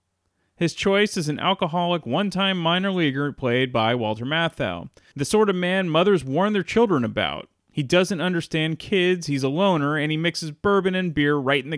His choice is an alcoholic, one time minor leaguer played by Walter Matthau, the sort of man mothers warn their children about. He doesn't understand kids, he's a loner, and he mixes bourbon and beer right in the